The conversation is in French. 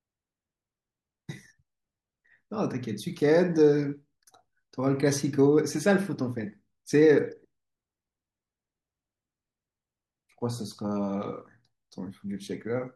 Non, t'inquiète, week-end, euh, t'auras le classico. C'est ça le foot en fait. C'est, euh, je crois que ce sera. Attends, il faut que je check là.